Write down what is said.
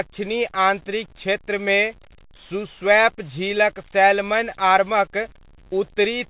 दक्षिणी आन्तरिक क्षेत्रमे शूस्वैप झीलक सैल्मन आर्मक उत्तरी